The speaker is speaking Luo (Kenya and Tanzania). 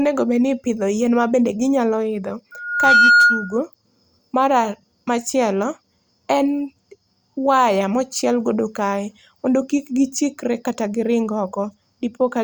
onego obedni ipidho yien maginyalo idho ka gitugo. Machielo, en waya mochielgodo kae mondo kik gichikre kata giring oko dipo ka